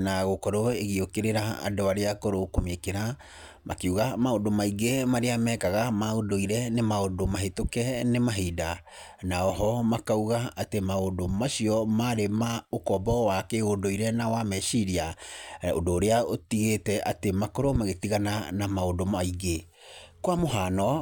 gũkorwo ĩgĩũkĩrĩra andũa arĩa akũrũ kũmĩkĩra makiuga maũndũ maingĩ marĩa mekaga ma ũndũire nĩ maũndũ mahĩtũke nĩ mahinda, na oho makauga atĩ maũndũ macio marĩ ma ũkombo wa kĩũndũire na wa meciria, ũndũ ũrĩa ũtigĩte atĩ makorwo magĩtigana na maũndũ maingĩ, kwa mũhano